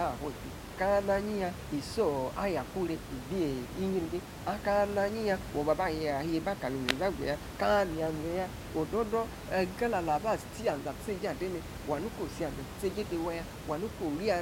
orr aba, fuchu, aka ana ayieya isi oh. aya-kure bi iyri-bi, aka-ana ayieya aba-ba, achie eba, kali-zezee aguya, kaa ana, yiea zee ya, odor-dor kali, ah aba atie-jie, ade mer, wa anu ni ko-tia-azee, tie-jie de-wa, nu-ni ko, osi yazee, tie-jie de waya wa nu, ni ko-orra-rey